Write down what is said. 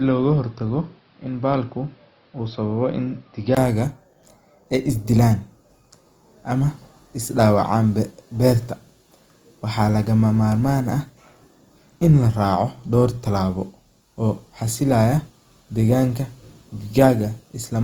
loga hortaga in balka digagu ee is dilan ama ee isdawacan, waxaa laga mamar man ah in la raco dor tilaba oo xasilaya deganka